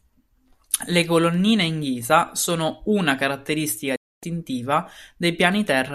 Le colonnine in ghisa sono una caratteristica distintiva dei piani terra